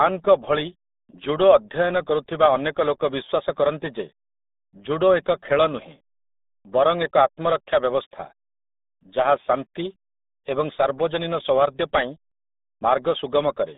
କାନ୍‌ଙ୍କ ଭଳି ଜୁଡୋ ଅଧ୍ୟୟନ କରୁଥିବା ଅନେକ ଲୋକ ବିଶ୍ୱାସ କରନ୍ତି ଯେ ଜୁଡୋ ଏକ ଖେଳ ନୁହେଁ ବରଂ ଏକ ଆତ୍ମରକ୍ଷା ବ୍ୟବସ୍ଥା, ଯାହା ଶାନ୍ତି ଏବଂ ସାର୍ବଜନୀନ ସୌହାର୍ଦ୍ଦ୍ୟ ପାଇଁ ମାର୍ଗ ସୁଗମ କରେ ।